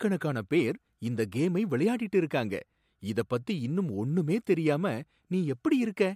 லட்சக்கணக்கான பேர் இந்த கேமை விளையாடிட்டு இருக்காங்க. இதப்பத்தி இன்னும் ஒன்னுமே தெரியாம, நீ எப்புடி இருக்க?